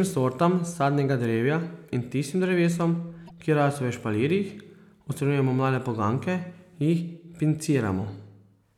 sortam sadnega drevja in tistim drevesom, ki rastejo v špalirjih, odstranjujemo mlade poganke, jih pinciramo.